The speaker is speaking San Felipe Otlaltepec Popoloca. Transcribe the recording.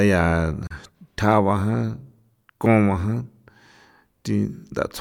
theyaa nagua ja kuaja thi